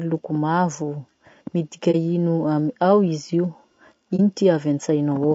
loko mavo. Midika ino amy ao izy io? Ino ty avy antsainao ao